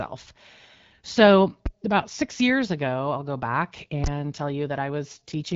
self. So, about six years ago, I'll go back and tell you that I was teaching